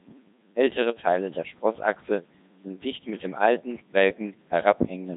Ältere Teile der Sprossachse sind dicht mit dem alten, welken, herabhängenden